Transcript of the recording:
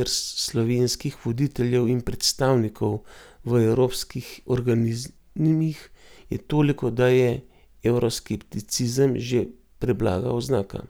ter slovenskih voditeljev in predstavnikov v evropskih organizmih je toliko, da je evroskepticizem že preblaga oznaka.